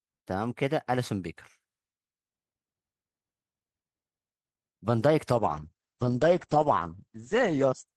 تمام كده اليسون بيكر فان دايك طبعا فان دايك طبعا ازاي يا اسطى